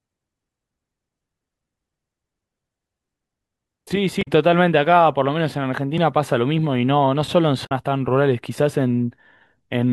Sí, sí, totalmente. Acá, por lo menos en Argentina, pasa lo mismo y no, no solo en zonas tan rurales, quizás en, en